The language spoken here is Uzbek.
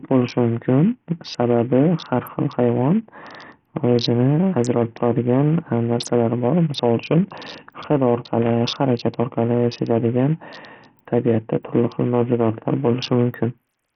bo‘lishi mumkin. Sababi xar xil hayvon o‘zini ajralib turadigan narsalari bor. Misol uchun xidi orqali harakat orqali sezadigan tabiatda turli xil mavjudotlar bo‘lishi mumkin.